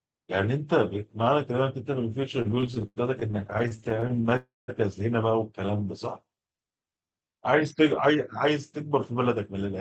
يعني انت معنى كلامك انت من الفيوتشر جولز بتاعتك انك عايز تعمل مركز هنا بقى والكلام ده صح؟ عايز تج... عاي- عايز تكبر في بلدك من